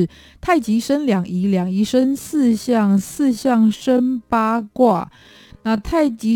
“太极生两仪，两仪生四象，四象生八卦”。那太极